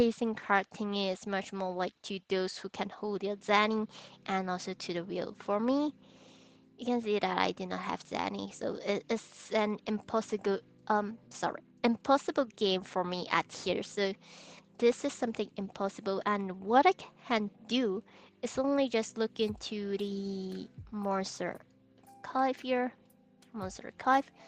purchasing card thing is much more like to those who can hold their Zeny and also to the wheel. For me, you can see that I did not have Zeny, so it, it's an impossible um sorry impossible game for me at here. So this is something impossible and what I can do is only just look into the Call if you're. Monster Archive.